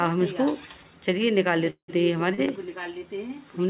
हम इसको चलिए निकाल लेते हैं हमारे निकाल लेते हैं हमने